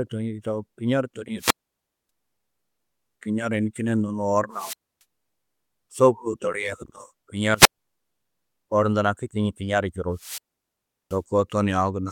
Kiŋari torîe kiŋari ni kinenuũ oor sôburuũ torîe gunnoó, kiŋari oor ndinaki kiñi kiŋari čuruú. koo, to ni aũ gunna